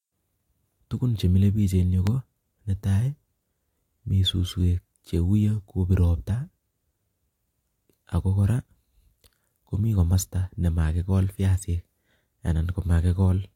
Tukun chemilepich eng yu netai mi suswek cheuyo kobir ropta ako kora komi kimasto nimekikol biasik anan komakikol